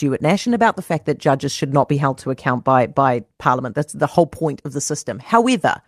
Stuart Nash and about the fact that judges should not be held to account by by Parliament. That's the whole point of the system. However,